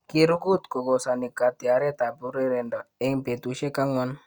Kirugut kokosani katyaret ap urerendo eng petusiek angwan